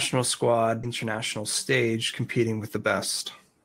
national squad international stage competing with the best.